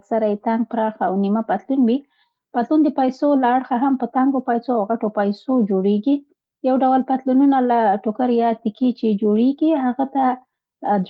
اکثره یې تنګ، پراخ او نیمه پتلون وي. پتلون د پایڅو له اړخه هم په تنګو پایڅو او غټو پایڅو جوړیږي. یو ډول پتلونونه له ټوکر یا تکې چې جوړيږي، هغه ته